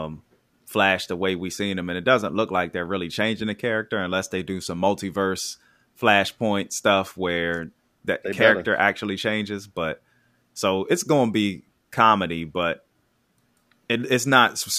Flash the way we've seen him, and it doesn't look like they're really changing the character unless they do some multiverse Flashpoint stuff where that they character better. actually changes. But so it's gonna be comedy, but it, it's not